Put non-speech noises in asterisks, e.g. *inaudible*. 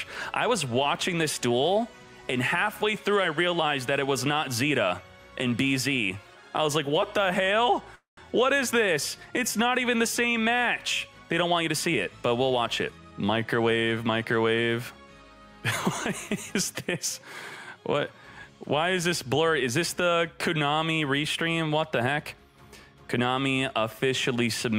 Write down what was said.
I was watching this duel, and halfway through, I realized that it was not Zeta and BZ. I was like, what the hell? What is this? It's not even the same match. They don't want you to see it, but we'll watch it. Microwave, microwave. *laughs* what is this? What? Why is this blurry? Is this the Konami restream? What the heck? Konami officially submitted